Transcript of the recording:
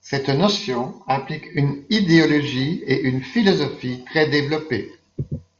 Cette notion implique une idéologie et une philosophie très développées.